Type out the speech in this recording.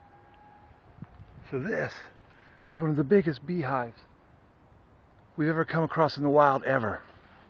So this one of the biggest beehives we've ever come across in the wild ever.